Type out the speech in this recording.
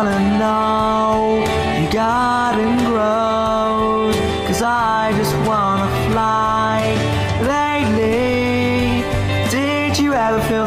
garden grows Cause I just wanna fly Lately, did you ever feel